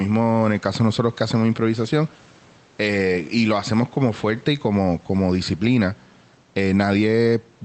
mismo en el caso de nosotros que hacemos improvisación eh, y lo hacemos como fuerte y como, como disciplina. Eh, nadie,